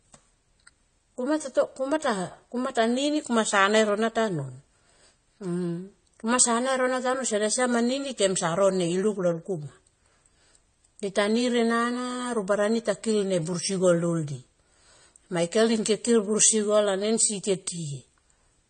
ikum tato kuma nini ga nae rona tanun. Kuma sa na e rona tanun sene siam anini kem sa no ne iluk lol kuma. Tita nir ena na robarani na kil bur sigol lol di micheline ke kil bursi gol a nensi keti